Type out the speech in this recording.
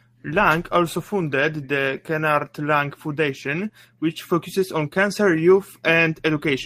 Lang also founded the Kenard Lang Foundation, which focuses on cancer, youth, and education.